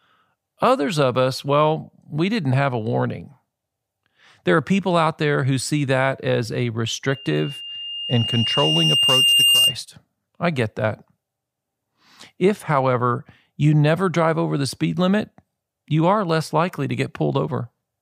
Others of us, well, we didn't have a warning. There are people out there who see that as a restrictive and controlling approach to Christ. I get that. If, however, you never drive over the speed limit, you are less likely to get pulled over.